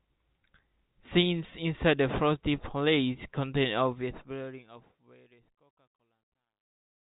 Scenes inside the Frosty Palace contain obvious blurring of various Coca-Cola signs.